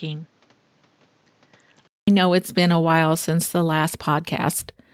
making. I know it's been a while since the last podcast,